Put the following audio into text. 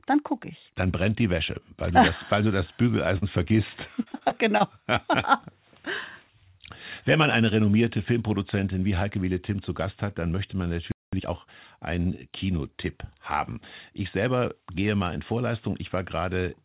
dann gucke ich. Dann brennt die Wäsche, weil du das, weil du das Bügeleisen vergisst. genau. Wenn man eine renommierte Filmproduzentin wie Heike Wille Tim zu Gast hat, dann möchte man natürlich auch einen Kinotipp haben. Ich selber gehe mal in Vorleistung. Ich war gerade